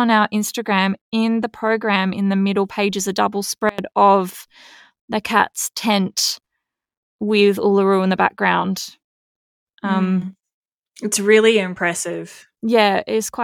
on our Instagram in the program in the middle pages, a double spread of the cat's tent with Uluru in the background. Um, mm. It's really impressive. Yeah, it's quite